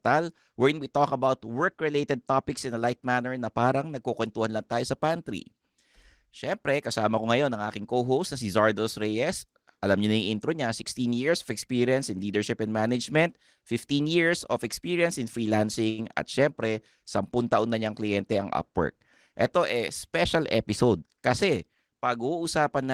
Immortal, wherein we talk about work-related topics in a light manner na parang nagkukwentuhan lang tayo sa pantry. Siyempre, kasama ko ngayon ang aking co-host na si Zardos Reyes. Alam niyo na yung intro niya, 16 years of experience in leadership and management, 15 years of experience in freelancing, at siyempre, 10 taon na niyang kliyente ang Upwork. Ito eh, special episode kasi pag-uusapan